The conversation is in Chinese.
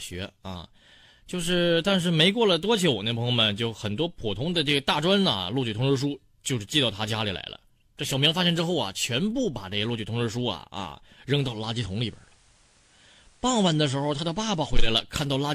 学啊，就是但是没过了多久呢，朋友们就很多普通的这个大专呢录取通知书就是寄到他家里来了。这小明发现之后啊，全部把这录取通知书啊啊扔到垃圾桶里边了。傍晚的时候，他的爸爸回来了，看到垃